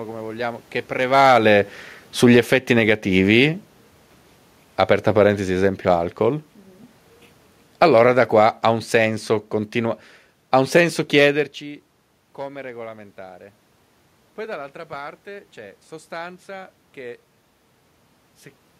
come vogliamo, che prevale sugli effetti negativi, aperta parentesi esempio alcol, allora da qua ha un senso continua- ha un senso chiederci come regolamentare. Poi dall'altra parte c'è sostanza che, se,